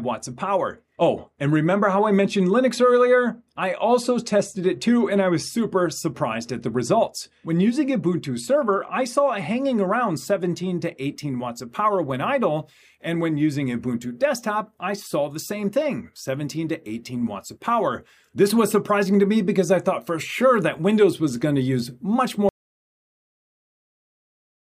watts of power. Oh, and remember how I mentioned Linux earlier? I also tested it too and I was super surprised at the results. When using Ubuntu Server, I saw it hanging around 17 to 18 watts of power when idle, and when using Ubuntu Desktop, I saw the same thing, 17 to 18 watts of power. This was surprising to me because I thought for sure that Windows was going to use much more